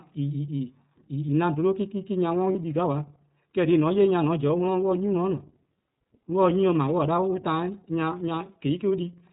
:me-: no :kwiei: en na-' dholo-' me-: nyea-a 'worn or di 'gabaa, eh-: :mor 'ye nyea :on pobo 'de or 'worn or se 'nyne 'worn :ne, or se 'nyne 'ble 'de or :ne-a 'o or ta, nyea, kwiei: me-: eh